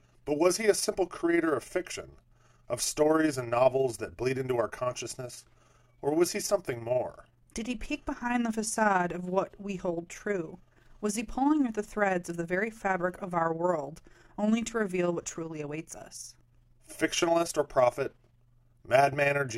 But was he a simple creator of fiction, of stories and novels that bleed into our consciousness, or was he something more? Did he peek behind the facade of what we hold true? Was he pulling at the threads of the very fabric of our world, only to reveal what truly awaits us? Fictionalist or prophet, madman or